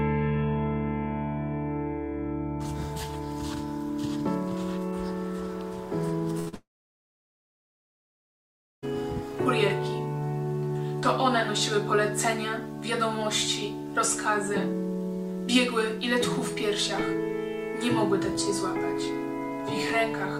przynosiły polecenia, wiadomości, rozkazy. Biegły ile tchu w piersiach. Nie mogły dać tak się złapać. W ich rękach